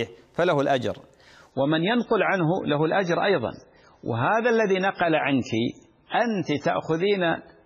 فله الاجر ومن ينقل عنه له الاجر ايضا وهذا الذي نقل عنك انت تاخذين